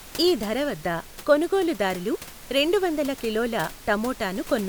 ఈ ధర వద్ద కొనుగోలుదారులు రెండువందల కిలోల టమోటాను